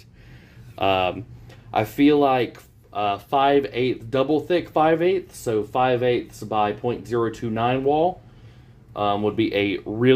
Um, I feel like uh, 5 8 double thick 5 8 so 5 8 by 0.029 wall um, would be a really,